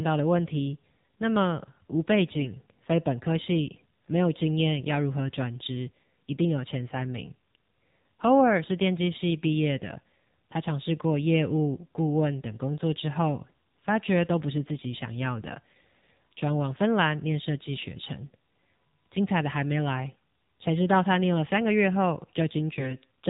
到的问题，那么无背景、非本科系、没有经验要如何转职，一定有前三名。Howard 是电机系毕业的，他尝试过业务顾问等工作之后，发觉都不是自己想要的，转往芬兰念设计学程。精彩的还没来，谁知道他念了三个月后就惊觉这